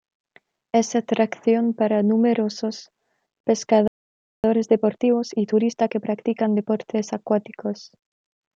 Es atracción para numerosos pescadores deportivos y turistas que practican deportes acuáticos.